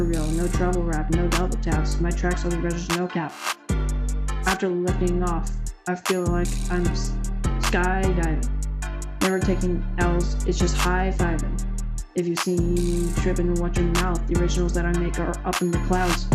real, no travel rap, no double taps, my tracks on the registers, no cap. After lifting off, I feel like I'm skydiving. Never taking L's, it's just high fiving. If you see me tripping, watch your mouth. The originals that I make are up in the clouds.